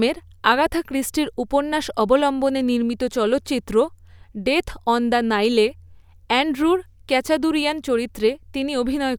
নামের আগাথা ক্রিস্টির উপন্যাস অবলম্বনে নির্মিত চলচ্চিত্র ডেথ অন দ্য নাইলে অ্যান্ড্রু ক্যাচাদুরিয়ান চরিত্রে তিনি অভিনয়